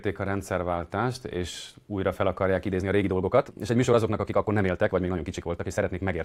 a rendszerváltást, és újra fel akarják idézni a régi dolgokat, és egy műsor azoknak, akik akkor nem éltek, vagy még nagyon kicsik voltak, és szeretnék megérteni,